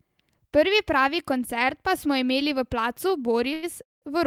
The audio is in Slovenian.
Prvi pravi koncert pa smo imeli v Placu Boris v